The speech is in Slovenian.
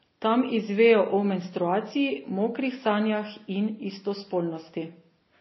Tam izvejo o menstruaciji, mokrih sanjah in istospolnosti.